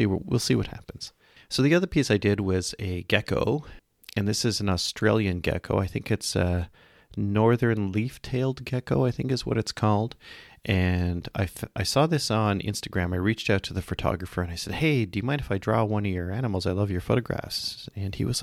We'll see what happens. So the other piece I did was a gecko, and this is an Australian gecko. I think it's a uh, northern leaf-tailed gecko, I think is what it's called. And I, f- I saw this on Instagram. I reached out to the photographer and I said, "Hey, do you mind if I draw one of your animals? I love your photographs." And he was